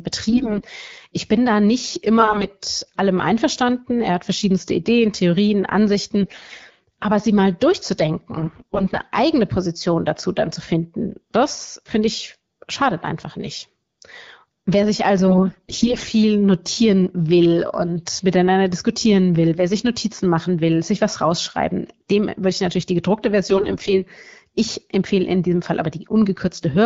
Betrieben. Ich bin da nicht immer mit allem einverstanden. Er hat verschiedenste Ideen, Theorien, Ansichten. Aber sie mal durchzudenken und eine eigene Position dazu dann zu finden, das finde ich schadet einfach nicht. Wer sich also hier viel notieren will und miteinander diskutieren will, wer sich Notizen machen will, sich was rausschreiben, dem würde ich natürlich die gedruckte Version empfehlen. Ich empfehle in diesem Fall aber die ungekürzte